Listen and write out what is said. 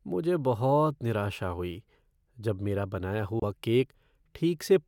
मुझे बहुत निराशा हुई जब मेरा बनाया हुआ केक ठीक से